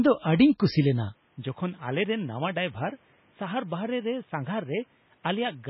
ᱫᱚ ᱟᱹᱰᱤᱧ ᱠᱩᱥᱤᱞᱮᱱᱟ ᱡᱚᱠᱷᱚᱱ ᱟᱞᱮᱨᱮᱱ ᱱᱟᱶᱟ ᱰᱨᱟᱭᱵᱷᱟᱨ ᱥᱟᱦᱟᱨ ᱵᱟᱨᱦᱮ ᱨᱮ ᱥᱟᱸᱜᱷᱟᱨ ᱨᱮ ᱟᱞᱮᱭᱟᱜ